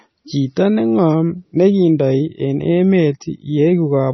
chito neng'om nekiindoi eng eme ileku